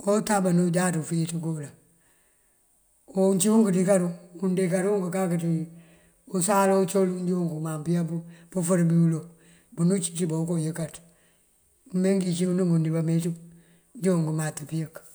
otában jáaţ ufíiţ kaloŋ. Oncink dí karum undinkarunk kak ţí usal uncol unjoonk umaŋ pëyá pëfër bi wulo bënú cíţ bá okooyënkaţ me ngí cundu ngun dí bameeţú joon ngëmat pëyënk.